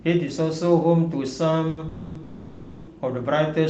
IT is also home to some of the brightest